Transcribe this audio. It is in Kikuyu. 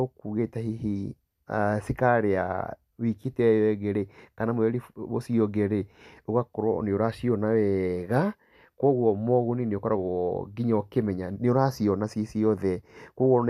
ũkugĩte hihi cikarĩa wiki ta ĩyo ĩngĩ, kana mweri ta ũcio ũngĩ, ũgakorwo nĩ ũraciona wega. Koguo moguni nginya nĩ ũkoragwo ũkimenya nĩ ũraciona ci ciothe, ũguo ona